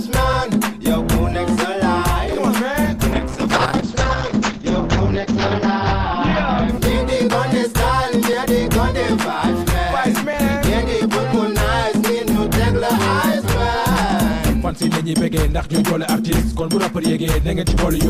yi dañuy bégee ndax ñoo doole artiste kon bu rappeur yéegee na ngeen ci boole